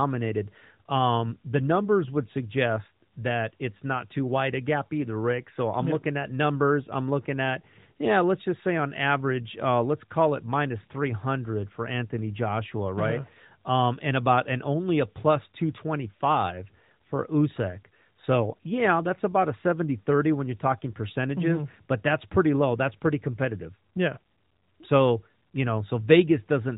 dominated. Um, the numbers would suggest that it's not too wide a gap either, Rick. So I'm looking at numbers. I'm looking at yeah. Let's just say on average, uh, let's call it minus three hundred for Anthony Joshua, right? Uh-huh. Um, and about and only a plus two twenty five for Usyk. So, yeah, that's about a 70 30 when you're talking percentages, mm-hmm. but that's pretty low. That's pretty competitive. Yeah. So, you know, so Vegas doesn't